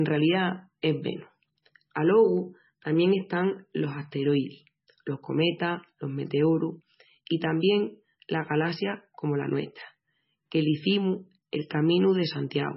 ralidá es Venu, l. Alogu tamién están los asteroidis, los cometas, los meteorus. I tamién las galassias comu la nuestra, que l'izimus el Caminu-de-Santiagu